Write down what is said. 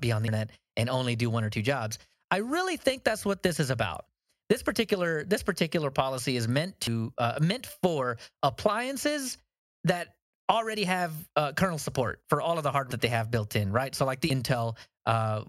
be on the internet and only do one or two jobs. I really think that's what this is about. This particular this particular policy is meant to uh, meant for appliances that already have uh, kernel support for all of the hardware that they have built in, right? So like the Intel uh,